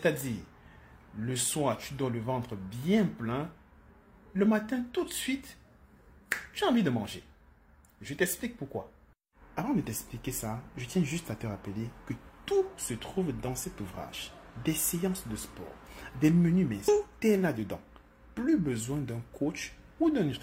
c'est-à-dire le soir, tu dors le ventre bien plein, le matin, tout de suite, tu as envie de manger. Je t'explique pourquoi. Avant de t'expliquer ça, je tiens juste à te rappeler que tout se trouve dans cet ouvrage. Des séances de sport, des menus messieurs, Tout est là-dedans. Plus besoin d'un coach ou d'un